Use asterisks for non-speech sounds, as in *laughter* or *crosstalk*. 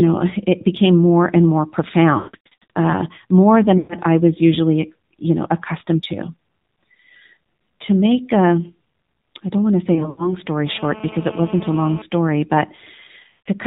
know *laughs* it became more and more profound, uh, more than what I was usually you know accustomed to. To make a, I don't want to say a long story short because it wasn't a long story, but to cut